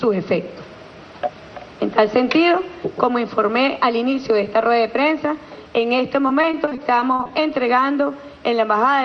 sus efectos. En tal sentido, como informé al inicio de esta rueda de prensa, en este momento estamos entregando en la Embajada de